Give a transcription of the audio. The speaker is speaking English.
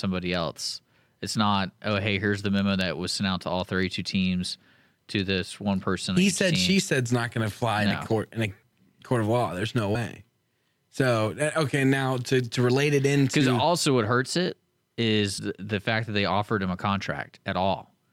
somebody else. It's not, oh, hey, here's the memo that was sent out to all 32 teams to this one person. He said, team. she said's not going to fly no. in a court in a court of law. There's no way. So eh, okay, now to to relate it into because also what hurts it is the, the fact that they offered him a contract at all.